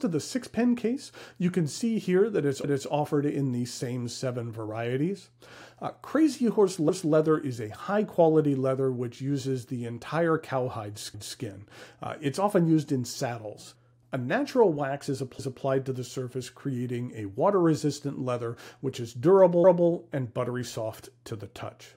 to the six pen case, you can see here that it's offered in the same seven varieties. Uh, Crazy Horse leather is a high quality leather which uses the entire cowhide skin. Uh, it's often used in saddles. A natural wax is applied to the surface, creating a water resistant leather which is durable and buttery soft to the touch.